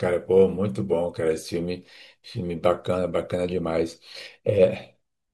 cara, pô, muito bom, cara. Esse filme, filme bacana, bacana demais. É,